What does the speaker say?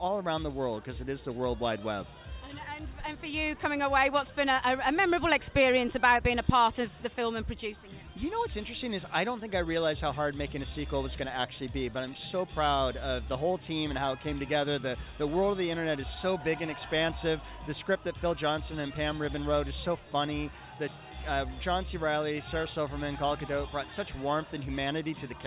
all around the world because it is the World Wide Web. And, and for you coming away, what's been a, a, memorable experience about being a part of the film and producing it? You know what's interesting is I don't think I realized how hard making a sequel was going to actually be, but I'm so proud of the whole team and how it came together. The, the world of the internet is so big and expansive. The script that Phil Johnston and Pam Ribon wrote is so funny. This, uh, John C. Reilly, Sarah Silverman, Gal Gadot brought such warmth and humanity to the